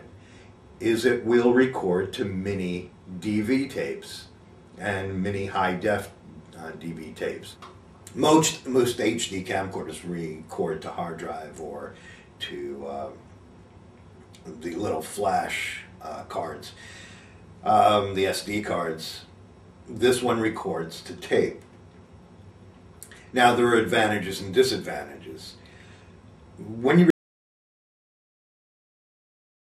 is it will record to mini DV tapes and mini high def uh, DV tapes. Most most HD camcorders record to hard drive or to um, the little flash uh, cards, um, the SD cards. This one records to tape. Now there are advantages and disadvantages. When you